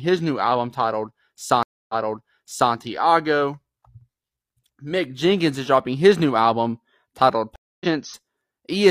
his new album titled Santiago. Mick Jenkins is dropping his new album titled Patience.